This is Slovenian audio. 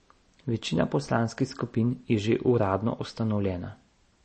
Večina poslanskih skupin je že uradno ustanovljena.